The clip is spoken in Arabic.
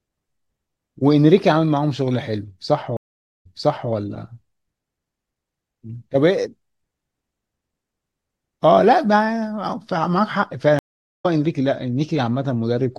وانريكي عامل معاهم شغل حلو صح ولا طب إيه- اه لا مع- مع- معاك حق فعلا هو انريكي لا انريكي عامة مدرب